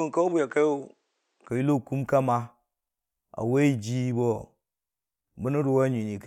kauwe bwi a kaiyʊ ka yulo kʊm ka ma, bə nən ruwa nyinii